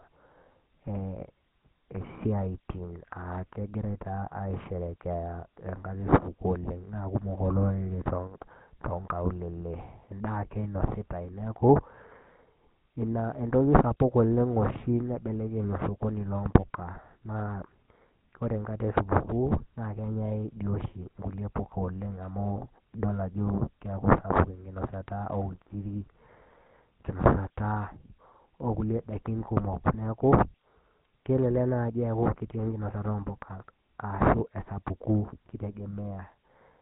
siatin etaa kegirae aisherekea enkata esupukuu oleng naaa kumok olorere tonkaulele endaa ake eonositae neeku ina entoki oshi taata naibelekeny osokoni loompuka naa ore enkata esupukuu naa kenyae doi oshin nkulie puka oleng amu idol ajo keeku sapuk enkinosata oonkiri, enkinosata oonkulie daiki kumok ,neeku kelelek naaji eku kiti enkinosata oompuka ashu esapuko ,kitegemea